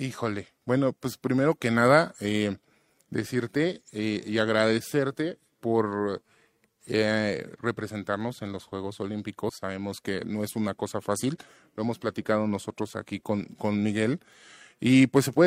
Híjole, bueno, pues primero que nada, eh, decirte eh, y agradecerte por eh, representarnos en los Juegos Olímpicos. Sabemos que no es una cosa fácil, lo hemos platicado nosotros aquí con, con Miguel. Y pues se puede